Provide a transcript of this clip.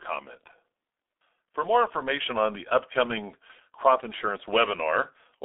comment. For more information on the upcoming crop insurance webinar